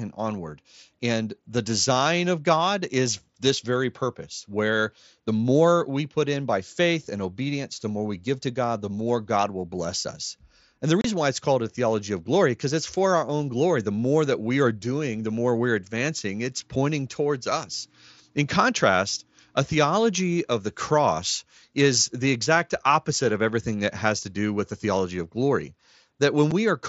and onward. And the design of God is this very purpose, where the more we put in by faith and obedience, the more we give to God, the more God will bless us. And the reason why it's called a theology of glory, because it's for our own glory. The more that we are doing, the more we're advancing, it's pointing towards us. In contrast, a theology of the cross is the exact opposite of everything that has to do with the theology of glory. That when we are